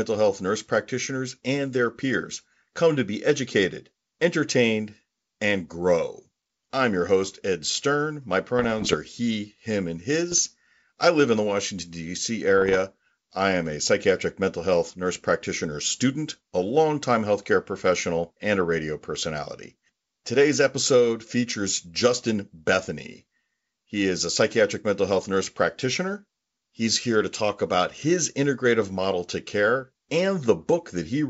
mental health nurse practitioners and their peers come to be educated, entertained, and grow. I'm your host, Ed Stern. My pronouns are he, him, and his. I live in the Washington, D.C. area. I am a psychiatric mental health nurse practitioner student, a longtime healthcare professional, and a radio personality. Today's episode features Justin Bethany. He is a psychiatric mental health nurse practitioner. He's here to talk about his integrative model to care and the book that he